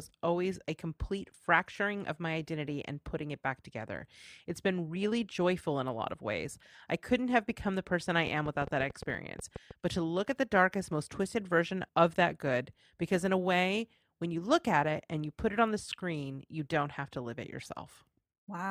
was always a complete fracturing of my identity and putting it back together. It's been really joyful in a lot of ways. I couldn't have become the person I am without that experience. But to look at the darkest, most twisted version of that good, because in a way, when you look at it and you put it on the screen, you don't have to live it yourself.